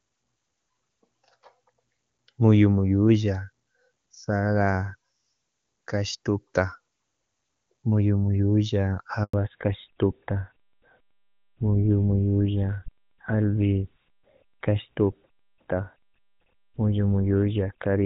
muyu muyulla sara cashtukta muyu muyulla habas chastukta muyu mumuyulla albis kastuktak muyumuyulla kari